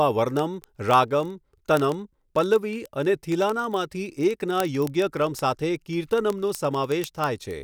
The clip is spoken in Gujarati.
વર્નમ, રાગમ, તનમ, પલ્લવી અને થિલાનામાંથી એકના યોગ્ય ક્રમ સાથે કીર્તનમનો સમાવેશ થાય છે.